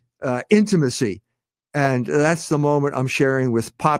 uh, intimacy. And that's the moment I'm sharing with Poppy